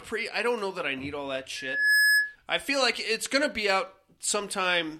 to pre. I don't know that I need all that shit. I feel like it's going to be out sometime